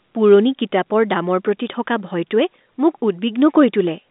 পুৰণি কিতাপৰ দামৰ প্ৰতি থকা ভয়টোৱে মোক উদ্বিগ্ন কৰি তোলে।